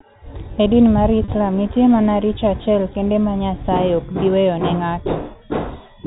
E din mar Islam, nitie mana richo achiel kende ma Nyasaye ok bi weyo ne ng'ato.